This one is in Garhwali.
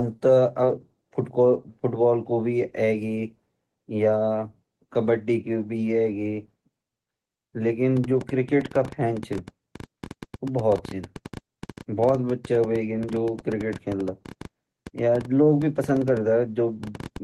ता लोग अब फुटबॉल भी खेलना छीन पर क्रिकेट खूब